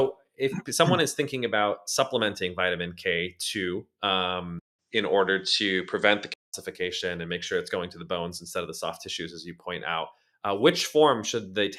if someone is thinking about supplementing vitamin K2 um, in order to prevent the calcification and make sure it's going to the bones instead of the soft tissues, as you point out, uh, which form should they